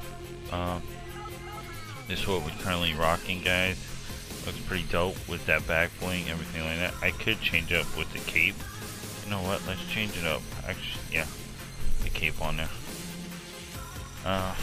Um, this is what we're currently rocking, guys. Looks pretty dope with that back bling, everything like that. I could change up with the cape. You know what? Let's change it up. Actually, yeah. The cape on there. Uh,